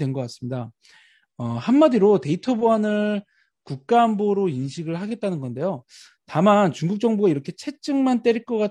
된 것 같습니다. 어, 한마디로 데이터 보안을 국가안보로 인식을 하겠다는 건데요. 다만 중국 정부가 이렇게 채찍만 때릴 것